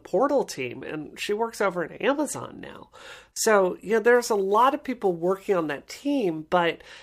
Portal team, and she works over at Amazon now. So yeah, there's a lot of people working on that team, but